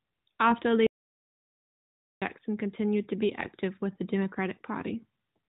After leaving Jackson continued to be active with the Democratic Party.